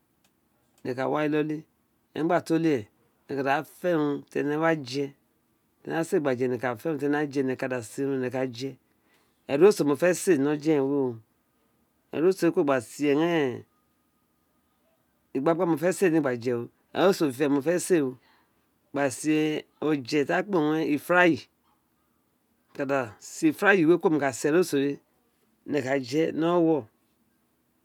énè ka wa ni ílolí temi gba to uli rẹn énè ka da fe urun tí énè wa jé ur énè ka sẹ gba je éné ka se urun tí enè wa ja eroso omo fé se ní ora ojo eren o mo fe se o kuro mo ka da were o ma tsi igbagba mo fé se o gba se ojo ti a kpe wun ifira mo ka da se ifira kuro mo ka se eroso we énè ka daje ní owo̠wo